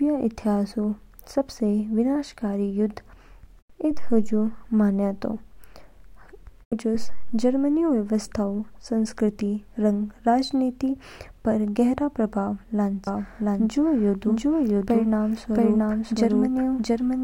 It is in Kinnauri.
इतिहासऊ सबसे विनाशकारी युद्ध इद जू मनयातो, हजूस जर्मनीऊ अर्थव्यवस्था, संस्कृति रंग राजनीति पर गहरा प्रभाव लान्च। जू युद्धऊ परिणामस्वरूप, जर्मनीऊ